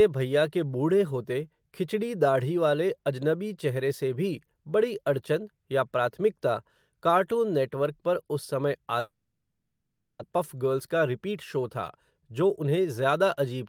भैया के बूढ़े होते, खिचड़ी दाढ़ी वाले अजनबी चेहरे से भी, बड़ी अड़चन, या प्राथमिकता, कार्टून नेटवर्क पर उस समय पफ़ गर्ल्स का, रिपीट शो था, जो उन्हें ज़्यादा अजीब